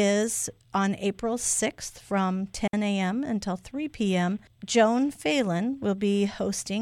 is on April 6th from 10 a.m. until 3 p.m., Joan Phelan will be hosting